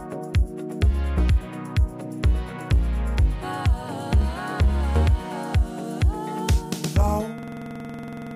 Though